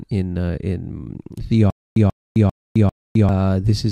in uh, in theology. uh, this is